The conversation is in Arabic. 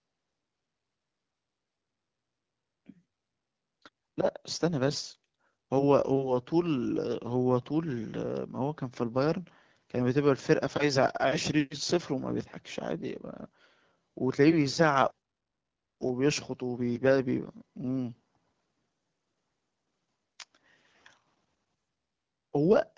استنى بس هو هو طول هو طول ما هو كان في البايرن كان بتبقى الفرقة فايزة عشرين صفر وما بيضحكش عادي بقى. وتلاقيه بيزعق وبيشخط وبيبقى بي... مم. هو